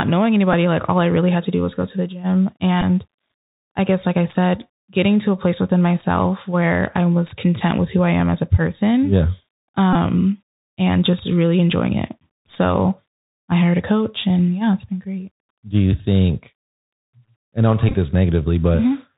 knowing anybody, like all I really had to do was go to the gym. And I guess, like I said, getting to a place within myself where I was content with who I am as a person. Yeah. Um, and just really enjoying it. So I hired a coach and yeah, it's been great. Do you think, and don't take this negatively, but mm-hmm.